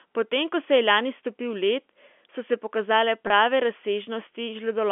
Potem ko se je lani stopil led, so se pokazale prave razsežnosti žledoloma.